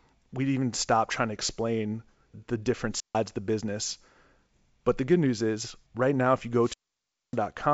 we'd even stop trying to explain the different sides of the business. But the good news is, right now, if you go thirdlamar.com,